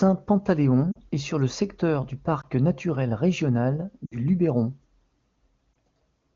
Pantaléon est sur le secteur du parc naturel régional du Luberon.